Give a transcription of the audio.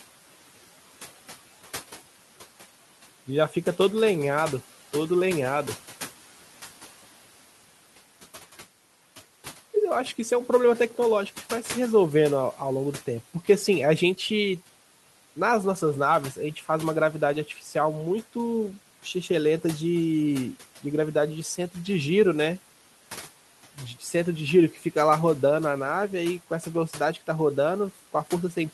E já fica todo lenhado, todo lenhado. Eu acho que isso é um problema tecnológico que vai se resolvendo ao, ao longo do tempo. Porque assim, a gente, nas nossas naves, a gente faz uma gravidade artificial muito xixelenta de, de gravidade de centro de giro, né? de centro de giro que fica lá rodando a nave, aí com essa velocidade que tá rodando, com a força